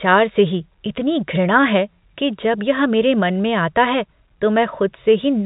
विचार से ही इतनी घृणा है कि जब यह मेरे मन में आता है तो में खुद से ही